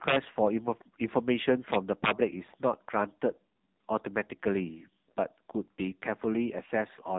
request for information from the public is not granted automatically but would be carefully assessed on